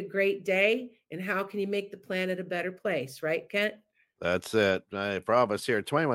great day. And how can you make the planet a better place, right, Kent? That's it. I promise here. 21